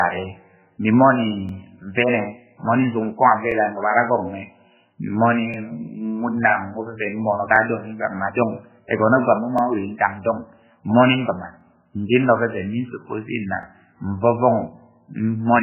mi nbọni nvẹnẹ nbọni nsɨngẹ ukongọ sa ẹganyang ubara ọgọng nwẹ, nbọni nna nkɨmo ọvẹvẹn, ndang ma dọng, ẹgọnọ yẹ gwam uma ure ndang dọng. Nbọni nvɨma nji nna ọvẹvẹn ye nsuppose yẹ nna, nvọvọngọ, nbọni